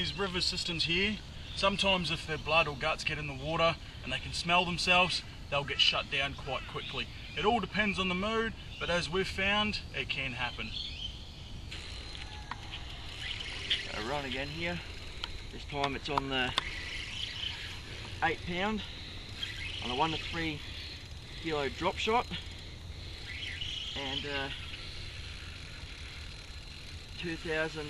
these river systems here, Sometimes if their blood or guts get in the water and they can smell themselves, they'll get shut down quite quickly. It all depends on the mood, but as we've found, it can happen. Gonna run again here. This time it's on the eight pound on the one to three kilo drop shot and uh,